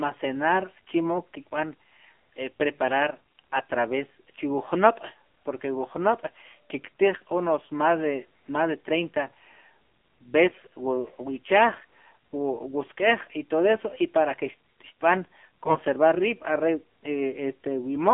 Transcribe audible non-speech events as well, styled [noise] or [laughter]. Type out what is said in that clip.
almacenar chimo ki kb'an preparar a través chiwo jnob' porke wu jnob'ki ktij unos más de treinta ves wu ichaaj wu sk'ej por eso i para ke xtb'an konservar riib'are' [hesitation] wu